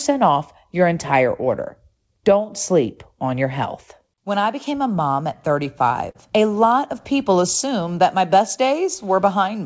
off your entire order. Don't sleep on your health. When I became a mom at 35, a lot of people assumed that my best days were behind